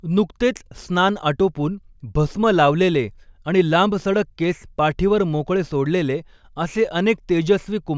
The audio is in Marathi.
नुकतेच स्नान आटोपून भस्म लावलेले आणि लांबसडक केस पाठीवर मोकळे सोडलेले असे अनेक तेजस्वी